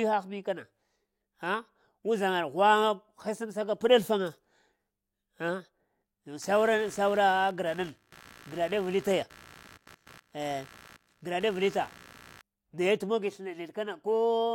mihah mi ka na ahha uzaŋga ɗa ghwaŋa hesəm saka peɗ-l alfaŋa aŋa sawara na- sawara graɗa na graɗe vili taya eh graɗe villi ta, naye t'mogi sləna ndeɗ kana koh